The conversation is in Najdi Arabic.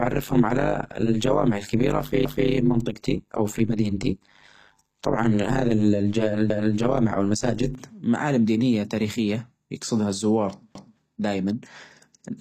بعرفهم على الجوامع الكبيرة في منطجتي أو في مدينتي، طبعا هذا الجوامع أو المساجد معالم دينية تاريخية يجصدها الزوار دائما